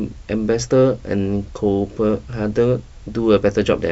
am bastard and coper harder do a better job than